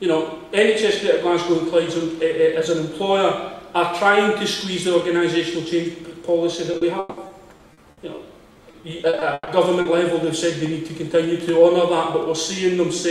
you know, NHS Greater Glasgow and as an employer are trying to squeeze the organisational change policy that we have. You know, at a government level, they've said they need to continue to honour that, but we're seeing them